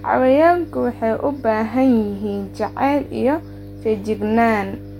Xayawaanku waxay u baahan yihiin jacayl iyo feejignaan.